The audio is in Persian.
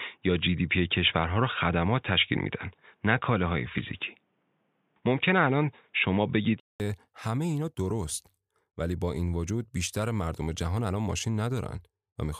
یا جی دی پی کشورها را خدمات تشکیل میدن نه کالاهای فیزیکی ممکنه الان شما بگید که همه اینا درست ولی با این وجود بیشتر مردم جهان الان ماشین ندارن و میخوان